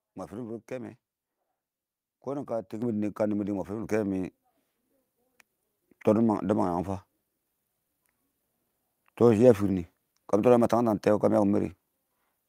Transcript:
fʊhgʊm-fʊngʊm kɛmwɛ kɔ də ɪng kə tɛɛ mwɛ yɛ nɛ mwɛ dɪɪ mə fʊngʊn-fʊng mɪ tɔrɪm dɪ məng yɛ wənɪ fən tɔ yə fɪrɪ kən tɔrɪm mə tɔrɪm tɔr kə tɛkʊ tɛngɪm təng kɛn